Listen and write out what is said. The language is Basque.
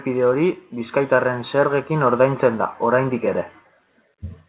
errepide hori bizkaitarren zergekin ordaintzen da, oraindik ere.